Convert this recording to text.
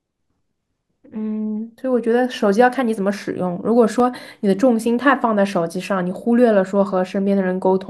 嗯，所以我觉得手机要看你怎么使用。如果说你的重心太放在手机上，你忽略了说和身边的人沟